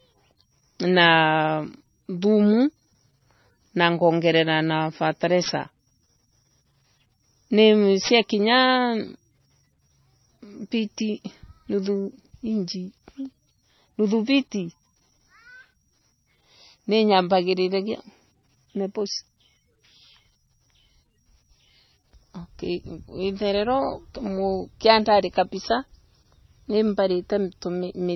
Naa Thumu na ngorera na fertiliser. Siakinya viti nuthu nuthu viti. ninyambagia okay itherero kiantari kapisaa ni mbante tumiti